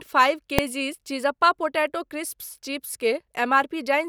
five kgs चिज़्ज़पा potato crisps chips के MRP जानि